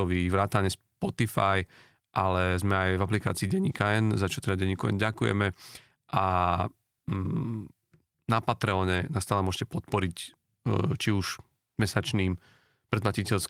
vrátane Spotify, ale sme aj v aplikácii Denníka N, za čo teda Denníku N ďakujeme a m, mm, na Patreone nás stále môžete podporiť e, či už mesačným predplatiteľským